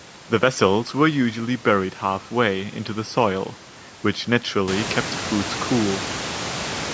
The vessels were usually buried half-way into the soil which naturally kept foods cool.